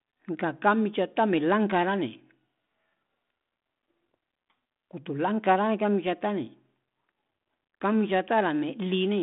nga kaminchata mi̱e̱ lájngaráne̱, ku̱ tu̱ lájngarájín káminchatáne̱, kaminchatára̱ mi̱e̱ linée̱